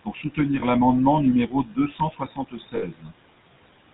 pour soutenir l’amendement numéro deux cent soixante-seize.